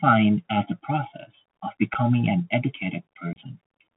defined as the process of becoming an educated person.